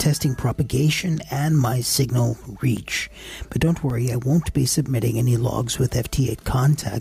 testing propagation and my signal reach. But don't worry, I won't be submitting any logs with FT8 contacts